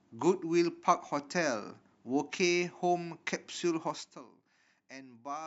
Goodwood Park Hotel Woke Home Capsule Hostel and Bah